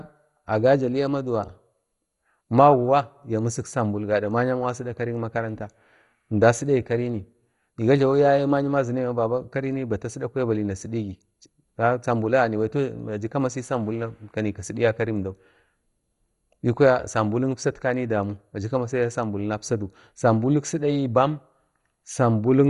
agaja lai amaduwa magik wa ya misik sambul gadak ma'yamau a sidak karik Makaranta, əmda asidegi karini gi gajlawak yaye ma'yim azinegi mamam baba karini bata sida kwaya abalai na sidigi a sambul a ganibai a aji kamasai sambul ni kanai kasiddiya karim dau bi kwaya sambul kipsatkanai damu aji kamasiya sambul napsau sambul kisidigi bam sambul